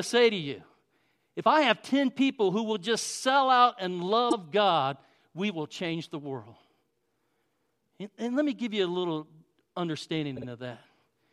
say to you if I have 10 people who will just sell out and love God, we will change the world. And, and let me give you a little understanding of that.